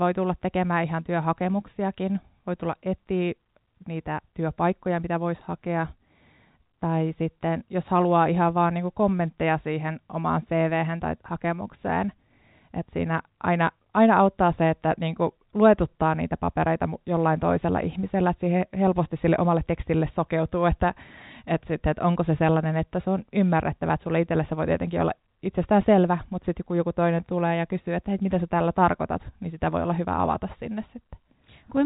voi tulla tekemään ihan työhakemuksiakin, voi tulla etsiä niitä työpaikkoja, mitä voisi hakea. Tai sitten, jos haluaa ihan vaan niin kommentteja siihen omaan cv tai hakemukseen. Että siinä aina, aina auttaa se, että niin luetuttaa niitä papereita jollain toisella ihmisellä, että siihen helposti sille omalle tekstille sokeutuu, että, että, sitten, että onko se sellainen, että se on ymmärrettävä, että sulle itselle se voi tietenkin olla itsestään selvä, mutta sitten kun joku toinen tulee ja kysyy, että hei, mitä sä tällä tarkoitat, niin sitä voi olla hyvä avata sinne sitten. Kuinka